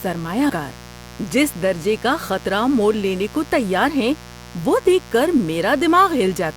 سرمایہ کار جس درجے کا خطرہ مول لینے کو تیار ہیں وہ دیکھ کر میرا دماغ ہل جاتا